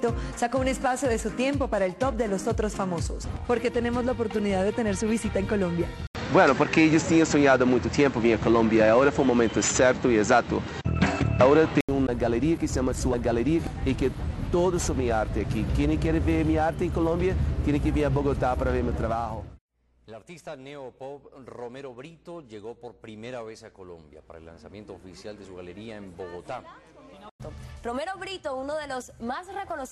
sacó un espacio de su tiempo para el top de los otros famosos. porque tenemos la oportunidad de tener su visita en Colombia? Bueno, porque ellos tenían soñado mucho tiempo venir a Colombia y ahora fue un momento cierto y exacto Ahora tengo una galería que se llama Sua Galería y que todo su mi arte aquí. Quien quiere ver mi arte en Colombia, tiene que ir a Bogotá para ver mi trabajo. El artista neopop Romero Brito llegó por primera vez a Colombia para el lanzamiento oficial de su galería en Bogotá. Romero Brito, uno de los más reconocidos